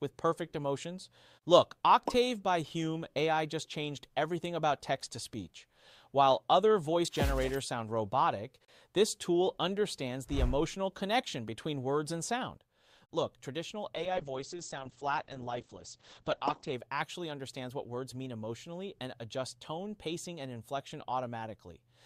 with perfect emotions. Look, Octave by Hume AI just changed everything about text-to-speech. While other voice generators sound robotic, this tool understands the emotional connection between words and sound. Look, traditional AI voices sound flat and lifeless, but Octave actually understands what words mean emotionally and adjusts tone, pacing, and inflection automatically.